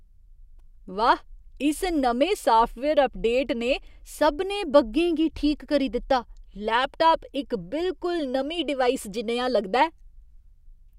वाह्, इस नमें साफ्टवेयर अपडेट ने सभनें बग्गें गी ठीक करी दित्ता। लैपटाप इक बिलकुल नमीं डिवाइस जनेहा लगदा ऐ!